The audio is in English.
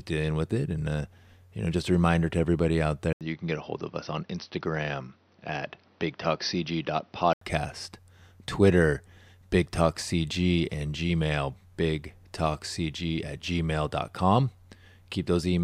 dealing with it. And, uh, you know, just a reminder to everybody out there that you can get a hold of us on Instagram at bigtalkcg.podcast, Twitter, bigtalkcg, and Gmail, bigtalkcg at gmail.com. Keep those